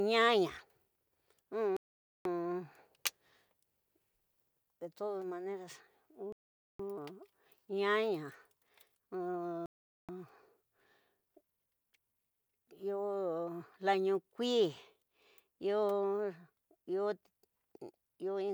ñaña todas maneras ñaña iyo la ñukui iyo, iyo